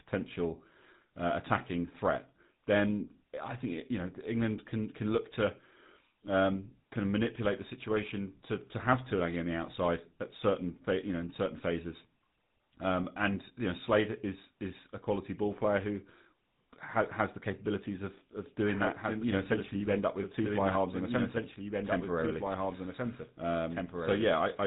potential uh, attacking threat, then I think you know England can can look to um, can manipulate the situation to to have Tuilagi on the outside at certain fa- you know in certain phases. Um, and you know Slade is is a quality ball player who ha- has the capabilities of of doing that. And you know essentially you end up with two fly halves and a centre temporarily. Um, so yeah, I, I